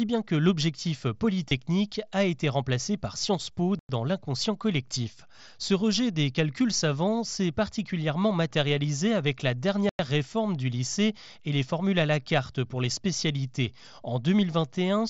bien que l'objectif polytechnique a été remplacé par Sciences Po dans l'inconscient collectif. Ce rejet des calculs savants s'est particulièrement matérialisé avec la dernière réforme du lycée et les formules à la carte pour les spécialités. En 2021,